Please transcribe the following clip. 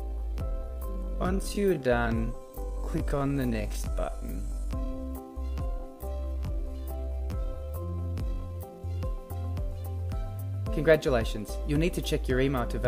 Once you are done, click on the next button. Congratulations, you'll need to check your email to